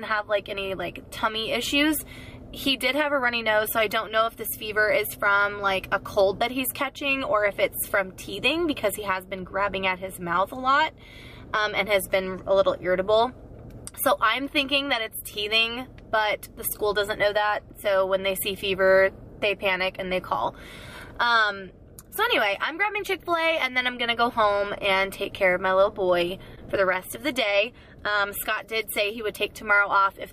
have like any like tummy issues. He did have a runny nose, so I don't know if this fever is from like a cold that he's catching or if it's from teething because he has been grabbing at his mouth a lot um, and has been a little irritable. So I'm thinking that it's teething, but the school doesn't know that. So when they see fever, they panic and they call. Um, so anyway, I'm grabbing Chick-fil-A and then I'm gonna go home and take care of my little boy for the rest of the day. Um, Scott did say he would take tomorrow off if